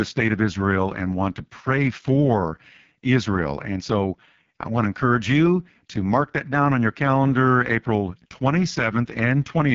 state of Israel and want to pray for Israel. And so I want to encourage you to mark that down on your calendar April 27th and 28th.